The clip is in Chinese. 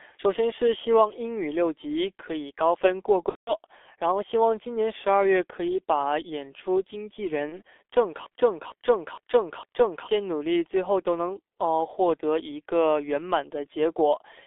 首先是希望英语六级可以高分过过过，然后希望今年十二月可以把演出经纪人证考些努力最后都能呃获得一个圆满的结果。